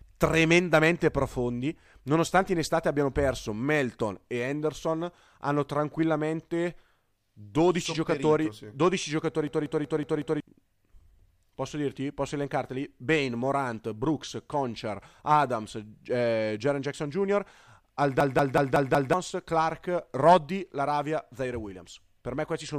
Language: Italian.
tremendamente profondi, nonostante in estate abbiano perso Melton e Henderson, hanno tranquillamente 12, giocatori, sì. 12 giocatori Posso dirti? Posso elencarteli? Bane, Morant, Brooks, Concher, Adams, eh, Jaren Jackson Jr., Aldama, Jones, Clark, Roddy, Laravia, Zaire Williams. Per me questi sono